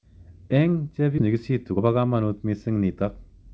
Ing chepiosok nyigistu ko pa kamanut mising nitok.